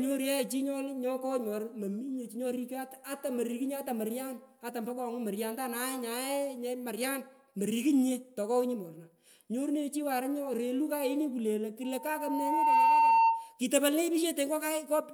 nyoru ye chi nyo nyokaghoch moruch mominye. chi nyorukoi ata morikunyinye at muryan ata mpokongu muryantanae nyae le muryan morikunyine tokogh nyi moruna nyorunenyi chi warunya nyorelu kayini kule klo kakumne nyete nyachara kitopo lonee chiche kayete ngo